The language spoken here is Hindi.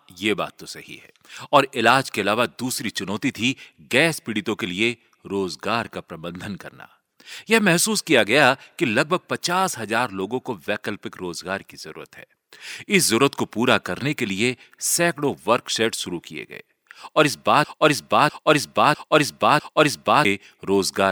ये बात तो सही है और इलाज के अलावा दूसरी चुनौती थी गैस पीड़ितों के लिए रोजगार का प्रबंधन करना यह महसूस किया गया कि लगभग पचास हजार लोगों को वैकल्पिक रोजगार की जरूरत है इस जरूरत को पूरा करने के लिए सैकड़ों वर्कशेड शुरू किए गए और इस बात लिए रोजगार